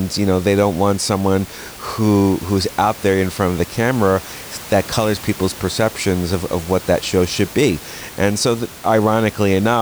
you know they don't want someone who who's out there in front of the camera that colors people's perceptions of, of what that show should be, and so ironically enough,